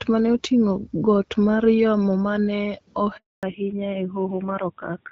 ma ne oting�o got mar yamo ma ne ohero ahinya e Hoho mar Okak